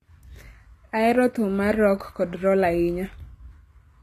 Ahero thum mar rock kod roll ahinya